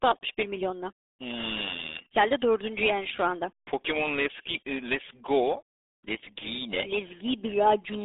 13.61 milyonla. Hmm. Zelda dördüncü yen şu anda. Pokemon Let's, Let's Go Let's Gine. Let's Gi Biyaju.